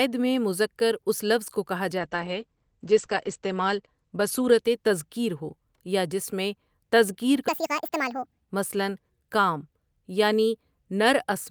میں مُذکّر اُس لفظ کو کہاجاتا ہے جس کا استعمال بصورتِ تذکیر ہو یا جس میں تذکیر کا صیغہ استعمال ہو مثلاً کام یعنی نراسماء